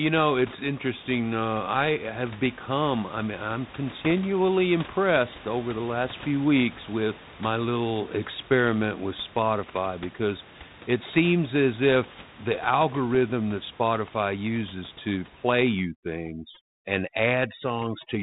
you know, it's interesting. Uh, I have become, I mean, I'm continually impressed over the last few weeks with my little experiment with Spotify because it seems as if the algorithm that Spotify uses to play you things and add songs to